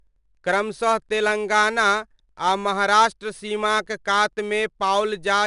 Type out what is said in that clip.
क्रमशः तेलङ्गाना आ महाराष्ट्र सीमाक कातमे पाओल जाय